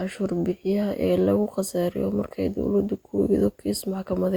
cashuur bixiyaha ee lagu khasaariyo markay dawladu ku waydo kiis maxkamadeed.